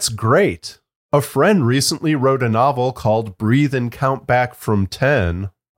great. A friend recently wrote a novel called Breathe and Count Back from 10